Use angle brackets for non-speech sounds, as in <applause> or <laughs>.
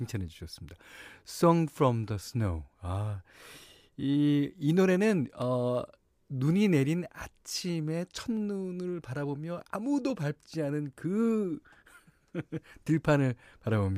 칭찬해 주셨습니다. Song from the Snow. 아, 이, 이 노래는, 어, 눈이 내린 아침에 첫눈을 바라보며 아무도 밟지 않은 그 <laughs> 들판을 바라보며